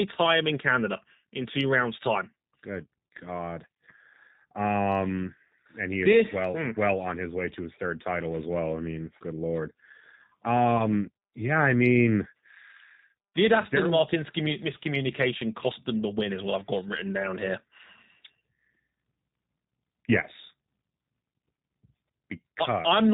tie him in Canada in two rounds' time. Good God. Um, and he is Dear, well hmm. well on his way to his third title as well. I mean, good lord. Um, yeah, I mean, did Aston there... Martin's miscommunication cost them the win? Is what I've got written down here. Yes because I, am